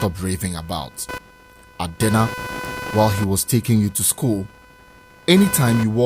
stopped raving about. At dinner, while he was taking you to school, anytime you